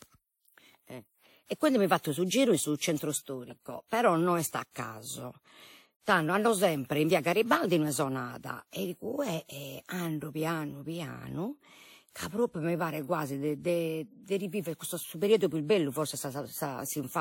E quindi mi fatto su giru in su centro storico, però no est a caso, tando ando sempre in via Garibaldi inue so nada e igue ando pianu pianu ca propriu mi paret guasi de de de rivivere cussu su periodo pius bellu forsis sa